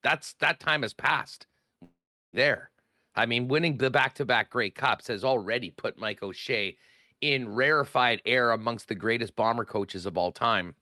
"That's that time has passed. there. I mean, winning the back-to-back Grey Cups has already put Mike O'Shea in rarefied air amongst the greatest bomber coaches of all time,